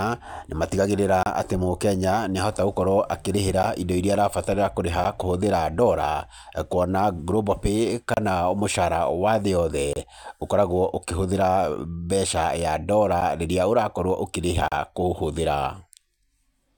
nĩmatigagĩrĩra atĩ mũkenya nĩahota gũkorwo akĩrĩhĩra indo iria arabatara kũrĩha kũhĩtũkĩra dora kuona global pay kana mũcara wa thĩ yothe ũkoragwo ũkĩhũthĩra mbeca ya dora rĩrĩa ũrakorwo ũkĩrĩha kũũhũthĩra.